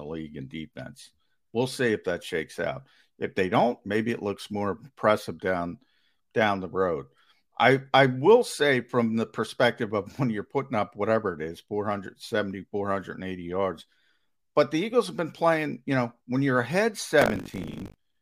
the league in defense. We'll see if that shakes out. If they don't, maybe it looks more impressive down down the road. I I will say from the perspective of when you're putting up whatever it is, 470, 480 yards. But the Eagles have been playing, you know, when you're ahead 17,